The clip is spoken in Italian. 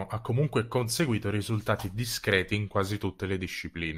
ha comunque conseguito risultati discreti in quasi tutte le discipline.